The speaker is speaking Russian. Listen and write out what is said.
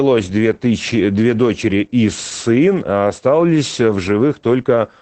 две, тысячи, две дочери и сын, остались в живых только